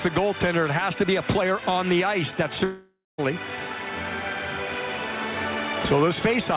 the goaltender, it has to be a player on the ice that serves penalty. So those face-offs.